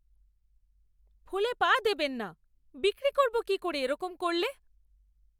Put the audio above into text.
ফুলে পা দেবেন না! বিক্রি করবো কী করে এরকম করলে!